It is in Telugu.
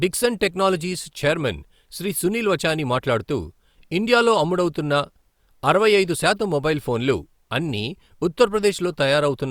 Dixon technologies chairman Shri Sunil Vachani మాట్లాడుతూ, ఇండియాలో అమ్ముడవుతున్న అరవై ఐదు శాతం మొబైల్ ఫోన్లు అన్నీ ఉత్తరప్రదేశ్లో తయారవుతున్నాయన్నారు.